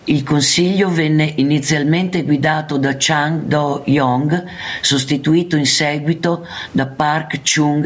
Il consiglio venne inizialmente guidato da Chang Do-yong, sostituito in seguito da Park